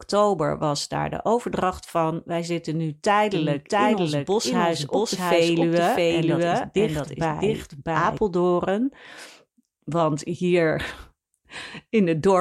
oktober was daar de overdracht van. Wij zitten nu tijdelijk in ons boshuis op de Veluwe. En dat is dicht bij Apeldoorn. Want hier in de